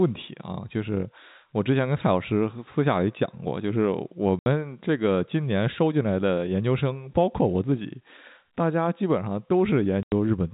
问题啊。就是我之前跟蔡老师私下也讲过，就是我们这个今年收进来的研究生，包括我自己，大家基本上都是研究日本